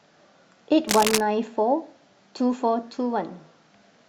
eight one nine four two four two one